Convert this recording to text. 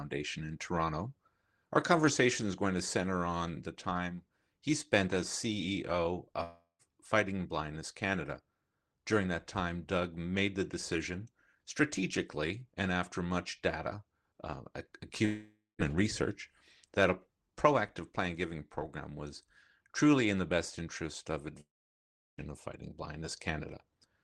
Foundation in Toronto. Our conversation is going to center on the time he spent as CEO Fighting Blindness Canada. During that time, Doug made the decision strategically and after much data uh, accumulation and research that a proactive plan giving program was truly in the best interest of advancing of Fighting Blindness Canada.